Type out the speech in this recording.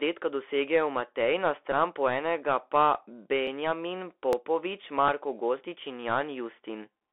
zadetka dosegel Matej Nastran po enega pa Benjamin Popovič, Marko Gostič in Jan Justin.